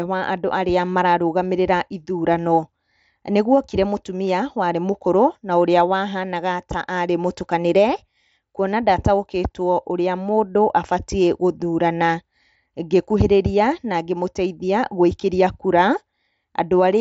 wa andũ arĩa mararũgamĩrĩra ithurano. Nĩgwokire mũtumia warĩ mũkũrũ na ũrĩa wahanaga ta arĩ mũtukanĩre kuona ndataũkĩtwo ũrĩa mũndũ abatie gũthurana. Ngĩkũhĩrĩria na ngĩmũteithia gũikĩria kura, andũ arĩa